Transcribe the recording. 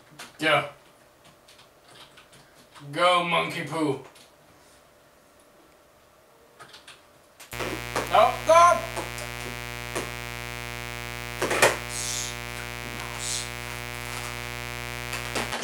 Yeah. Go, monkey poo. No, go. Stupid mouse.